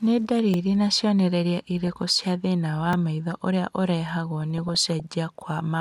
Nĩ ndariri na cionereria irĩkũ cia thĩna wa maitho ũrĩa ũrehagwo nĩ gũcenjia kwa